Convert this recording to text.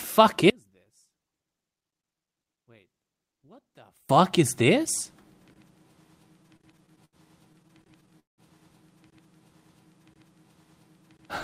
fuck is this? Wait, what the fuck is this?